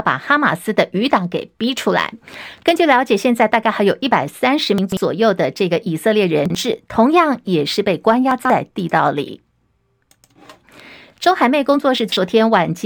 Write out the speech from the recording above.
把哈马斯的余党给逼出来。根据了解，现在大概还有一百三十名左右的这个以色列人质，同样也是被关押在地道里。周海媚工作室昨天晚